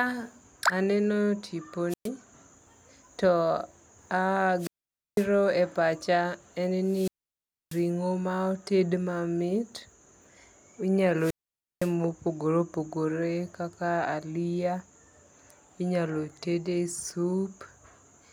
aneno tipo to biro e pacha en ring'o ma oted mamit. Inyalo mopogore opogore kaka aliya. Inyalo tede sup.